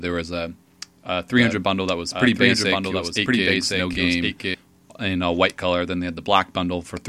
There was a, a 300 bundle that was pretty basic. It was eight gigs, no game, in a white color. Then they had the black bundle for